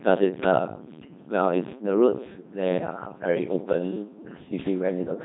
cause it's a well its the routes there are very open there's very little